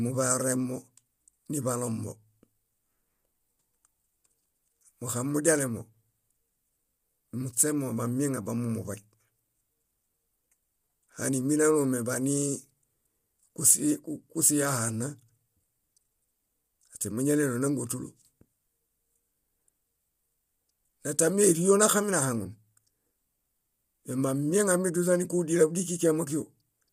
Numuḃaoremo niḃalombo. Moxamimudialemo muśemo bamieŋabamumuḃay. Hani mínalome banii kúsiyaha nna, aśe méñaɭelo nángotu. Natami ério naxaminahaŋun? Me mamieŋa aminiduźani kíġudilaḃudi kíkiamakio,